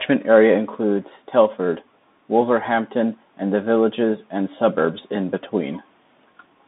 catchment area includes Telford, Wolverhampton and the villages and suburbs in between.